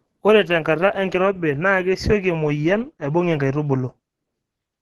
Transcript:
Ore enkata enkirobi naa kesioki emoyiani aibung inkaitubulu